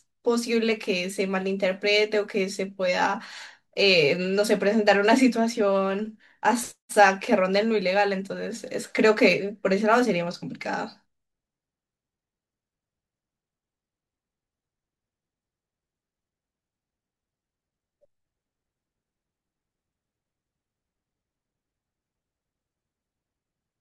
posible que se malinterprete o que se pueda eh, no sé, presentar una situación hasta que ronde en lo ilegal. Entonces, es, creo que por ese lado sería más complicado.